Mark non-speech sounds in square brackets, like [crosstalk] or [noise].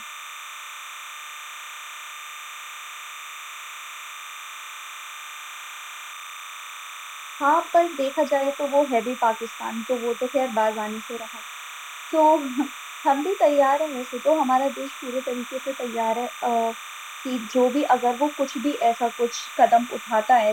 हाँ पर देखा जाए तो वो है भी पाकिस्तान तो वो तो खैर बाज आने से रहा तो [laughs] हम भी तैयार हैं वैसे तो हमारा देश पूरे तरीके से तैयार है अ, कि जो भी अगर वो कुछ भी ऐसा कुछ कदम उठाता है